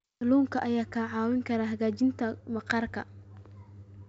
Kalluunka ayaa kaa caawin kara hagaajinta maqaarka.